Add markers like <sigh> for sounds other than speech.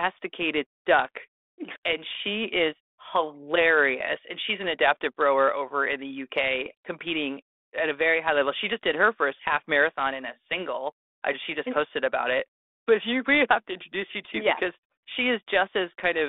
spasticated duck, <laughs> and she is hilarious. And she's an adaptive rower over in the UK, competing at a very high level. She just did her first half marathon in a single. I, she just posted about it. But you, we have to introduce you to yeah. because she is just as kind of